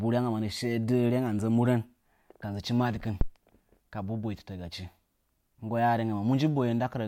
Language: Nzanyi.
nzə murən səə dəə ka nzɨchi madɨkɨn kabu boɨdɨɗə gachi. To mu nji boye nda